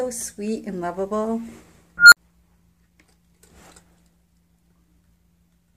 so sweet and lovable.